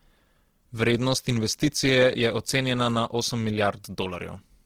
Vrednost investicije je ocenjena na osem milijard dolarjev.